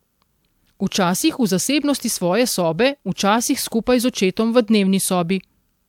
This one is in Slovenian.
Včasih v zasebnosti svoje sobe, včasih skupaj z očetom v dnevni sobi.